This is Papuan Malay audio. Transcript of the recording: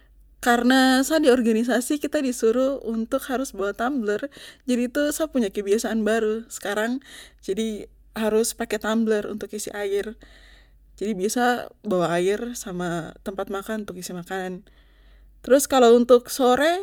Karna sa di organisasi kita disuruh untuk harus bawa tumbler jadi itu sa pu kebiasaan baru skarang jadi harus pake tumbler untuk isi air jadi biasa bawa air sama tempat makan untuk isi makanan trus kalo untuk sore